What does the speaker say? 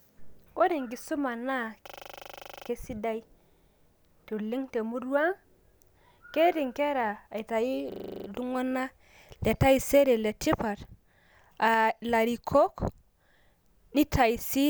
Wore enkisuma nakesidai temurua ang', keret inkera aitaki iltung'anak letaisere le tipat aa larikok, nitayu